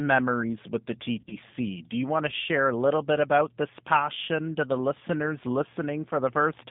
memories with the TTC. Do you want to share a little bit about this passion to the listeners listening for the first